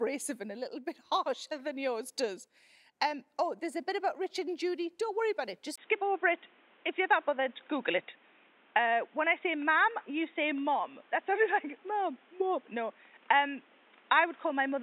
abrasive and a little bit harsher than yours does. Um, oh, there's a bit about Richard and Judy. Don't worry about it. Just skip over it. If you're that bothered, Google it. Uh, when I say ma'am, you say mom. That sounded like mom, mom. No. Um, I would call my mother